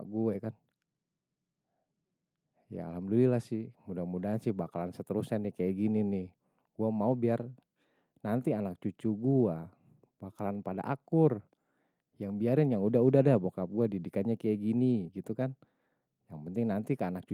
gue, kan. Ya alhamdulillah sih. Mudah mudahan sih bakalan seterusnya nih, kayak gini nih. Gue mau biar nanti anak cucu gue bakalan pada akur. Yang biarin, yang udah udah deh bokap gue didikanya kayak gini, gitu kan. Yang penting nanti ke anak